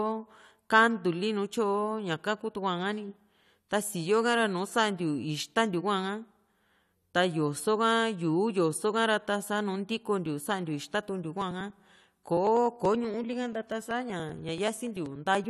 kantuli nu tyoo ñaka ku tukuá ha´ni ta síyoo ka ra nùù santiu ixta ntiu hua´a ta yoso ka yu´u yoso ka ra nùù ntikontiu santiu ixta tukuntiu hu´a ko ko´o ñuuli ha nta sa´ña ña yasintiu